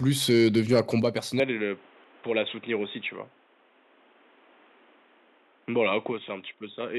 plus euh, devenu un combat personnel et le- pour la soutenir aussi, tu vois. Voilà, quoi, c'est un petit peu ça.